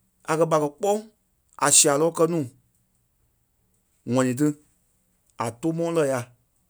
A kɛ̀ ɓa kɛ kpɔ́ a sia lɔɔ kɛ́ nuu. ŋ̀ɔni ti a tou mɔ́ɔ lɛ́ ya.